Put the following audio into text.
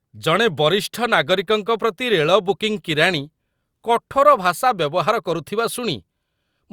ଜଣେ ବରିଷ୍ଠ ନାଗରିକଙ୍କ ପ୍ରତି ରେଳ ବୁକିଂ କିରାଣୀ କଠୋର ଭାଷା ବ୍ୟବହାର କରୁଥିବା ଶୁଣି